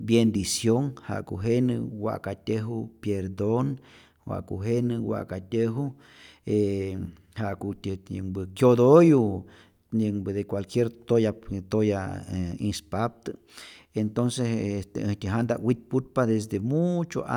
byendicion, ja'ku jenä wa'katyäju pyerdon, wa'ku jenä wa'katyäju ee ja'kutyät yänhpä kyotoyu yänhpä de cualquier toya, toya e ispaptä, estonce je este äjtyä janta witputpa desde mucho